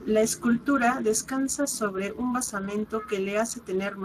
La escultura descansa sobre un basamento que le hace tener